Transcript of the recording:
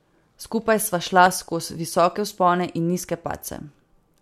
Skupaj sva šla skoz visoke vzpone in nizke padce.